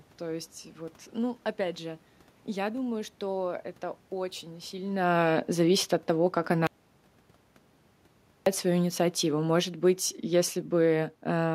То есть вот, ну, опять же, я думаю, что это очень сильно зависит от того, как она свою инициативу. Может быть, если бы э, она